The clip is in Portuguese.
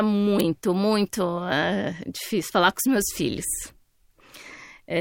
muito, muito. Uh, difícil falar com os meus filhos.